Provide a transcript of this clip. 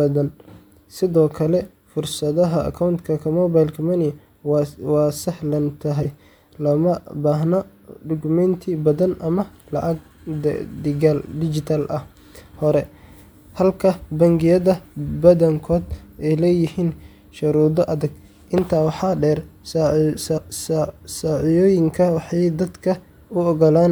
badan. Sidoo kale, furashada accountka mobile money waa sahlan tahay, looma baahna dukumeenti badan ama lacag dhigaal hore, halka bangiyada badankooda ay leeyihiin shuruudo adag. Intaa waxaa dheer, saacoyinku waxay dadka u oggolaadaan